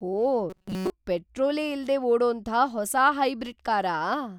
ಹೋ! ಇದು ಪೆಟ್ರೋಲೇ ಇಲ್ದೇ ಓಡೋಂಥ ಹೊಸಾ ಹೈಬ್ರಿಡ್ ಕಾರಾ?!